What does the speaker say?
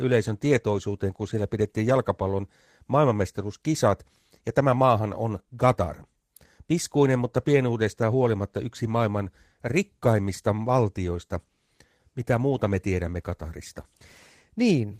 yleisön tietoisuuteen, kun siellä pidettiin jalkapallon maailmanmestaruuskisat, ja tämä maahan on Qatar. Piskuinen, mutta pienuudestaan huolimatta yksi maailman rikkaimmista valtioista. Mitä muuta me tiedämme Katarista? Niin,